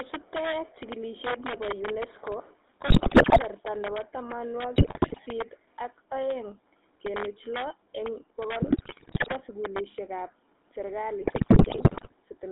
Kosubgei ak jikilisiet nebo UNESCO ko kebeberta nebo tamanwokik sisit ak oeng kenuch lo eng bokol chebo sukulishekab serikali che tinyei stimet